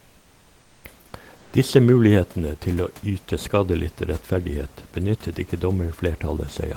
Disse mulighetene til å yte skadelidte rettferdighet, benyttet ikke dommerflertallet seg